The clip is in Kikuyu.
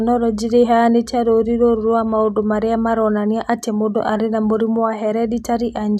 Ontology rĩheanĩte rũũri rũrũ rwa maũndũ marĩa maronania atĩ mũndũ arĩ na mũrimũ wa Hereditary